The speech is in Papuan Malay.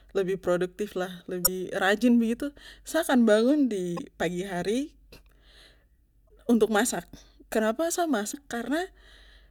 lebih produktif begitu lebih rajin sa akan bangun di hari untuk masak kenapa masak karna